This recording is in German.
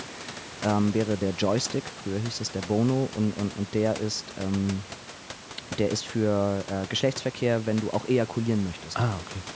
ähm, wäre der Joystick. Früher hieß es der Bono und, und, und der ist, ähm, der ist für äh, Geschlechtsverkehr, wenn du auch ejakulieren möchtest. Ah, okay.